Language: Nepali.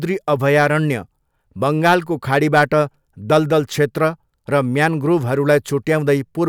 अभयारण्य, बङ्गालको खाडीबाट दलदल क्षेत्र र म्यानग्रोभहरूलाई छुट्ट्याउँदै